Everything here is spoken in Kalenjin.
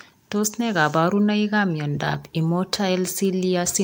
Tos ne kaborunoikap miondop immotile cilia